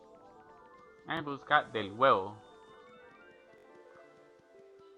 en busca del huevo.